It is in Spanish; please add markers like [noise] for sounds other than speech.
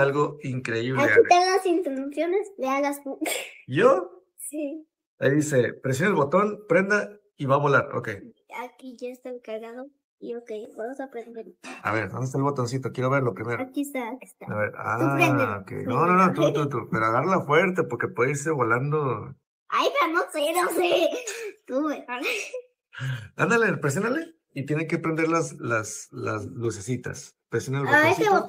algo increíble. Hay quitar las instrucciones, le hagas... [laughs] ¿Yo? Sí. Ahí dice, presiona el botón, prenda y va a volar, ok. Aquí ya está encargado. Y ok, vamos a aprender. A ver, ¿dónde está el botoncito? Quiero verlo primero. Aquí está, aquí está. A ver, ah, No, no, no, tú, tú, tú. [laughs] Pero agarra fuerte porque puede irse volando. Ay, pero no sé, no sé. Tú mejor. Ándale, presiónale. Y tiene que prender las, las, las lucecitas. Presiona el botón. ¿Ah, ese botón?